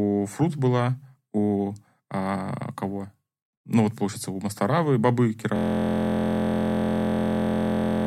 Фрут была, у а, кого? Ну вот, получается, у Мастаравы, Бабы Керали,